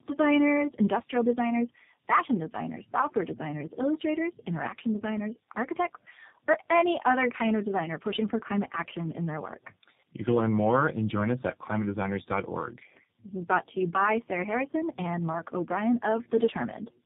designers, industrial designers, fashion designers, software designers, illustrators, interaction designers, architects, or any other kind of designer pushing for climate action in their work. You can learn more and join us at climatedesigners.org. This is brought to you by Sarah Harrison and Mark O'Brien of The Determined.